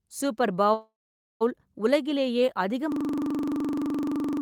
super Bowl, உலகிலேயே அதிகம் நிகழ்வுகளில்